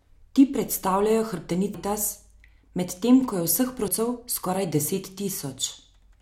Ti predstavljajo hrbtenico Karitas, medtem ko je vseh prostovoljcev skoraj deset tisoč.